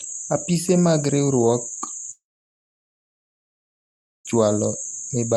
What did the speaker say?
Apise mag riwruok chwalo